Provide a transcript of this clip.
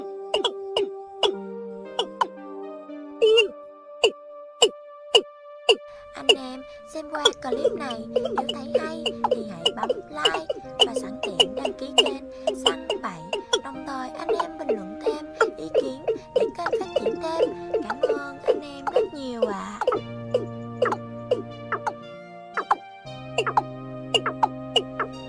anh em xem qua clip này nếu thấy hay thì hãy bấm like và sẵn tiện đăng ký kênh săn bảy đồng thời anh em bình luận thêm ý kiến để kênh phát triển thêm cảm ơn anh em rất nhiều ạ à.